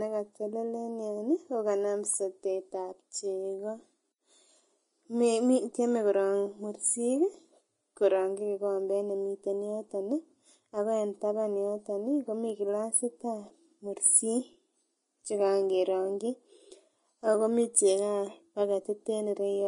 nekotelel en yon ih ako kanam sotet ab chego tyeme korong mursik korongyi kikombet nemiten yoton ih ako en taban yoton ih komii gilasit ab mursik chekaan kerongyi ako mii cheko any paketit en ireyono